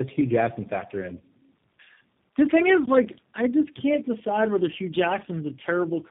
does Hue Jackson factor in? The thing is, like, I just can't decide whether Hue Jackson's a terrible